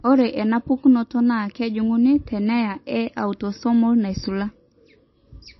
ore enapukunoto naa kejung'uni teneyia eautosomal naisula.